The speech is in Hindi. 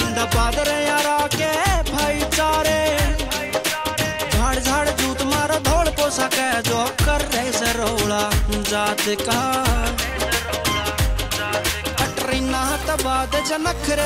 सके जो कर रहे सरोड़ा जात का कटरीना तबाद जनक रे